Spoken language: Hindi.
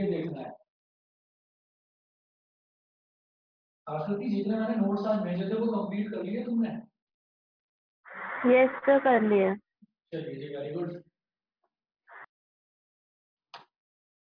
देखना है आकृति जितने मैंने नोट्स आज भेजे थे वो कंप्लीट कर लिए तुमने यस सर कर लिए चलिए जी वेरी गुड